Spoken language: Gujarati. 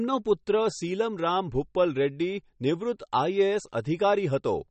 પુત્ર સીલમ રામ ભૂપલ રેડ્ડી નિવૃત્ત આઈ.એ.એસ. અધિકારી હતો.